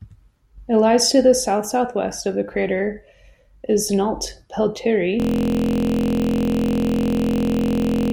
It lies to the south-southwest of the crater Esnault-Pelterie,